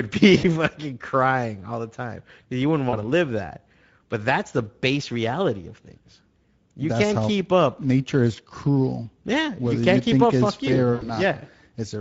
be fucking crying all the time. Because you wouldn't to live that. But that's the base reality of things. You that's can't keep up. Nature is cruel. Yeah. Whether you, can't you keep think up, it's fair you. or not. Yeah. It's